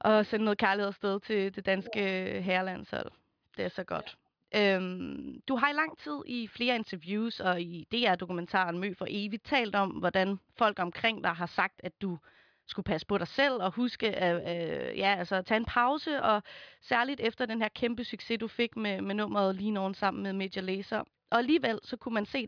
og sende noget kærlighed afsted til det danske ja. Øh, herrelandshold. Det er så godt. Ja. Øhm, du har i lang tid i flere interviews og i DR-dokumentaren Mø for evigt talt om, hvordan folk omkring dig har sagt, at du skulle passe på dig selv og huske at, øh, ja, altså at tage en pause. Og særligt efter den her kæmpe succes, du fik med, med nummeret lige nogen sammen med Major Laser. Og alligevel så kunne man se